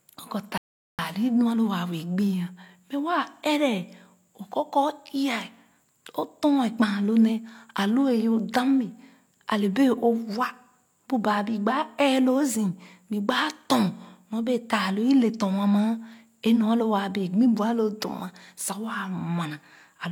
o kɔ lo inu a lo waa bee gbi mɛ waa ɛrɛ o kɔ kɔ o ii-ya o tɔn kpan lo nee a lo yo dam mɛ a le bee o wa bu baa bii gbaa ɛɛ loo zii bii gbaa ɛe loo zii bii gbɛ tɔn nyo bee fah lo i le tɔn e nu a lo waa bee gbi bu a lo dum ma sa waa mue na a